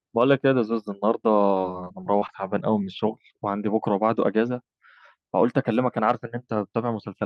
بقول لك ايه يا زوز النهارده انا مروح تعبان قوي من الشغل وعندي بكره وبعده اجازه فقلت اكلمك انا عارف ان انت بتتابع مسلسلات